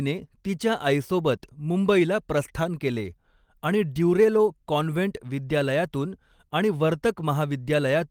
तिने तिच्या आईसोबत मुंबईला प्रस्थान केले आणि ड्युरेलो कॉन्व्हेंट विद्यालयातून आणि वर्तक महाविद्यालयातून